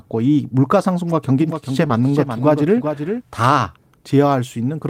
맞고 이 물가 상승과 경기 침체 맞는 것 두 가지를 다 제어할 수 있는